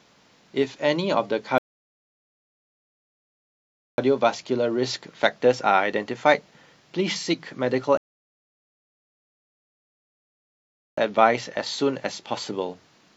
if any of the cardiovascular risk factors are identified please seek medical advice as soon as possible